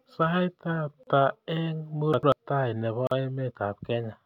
Sait ata eng murop tai nebo emetab Kenya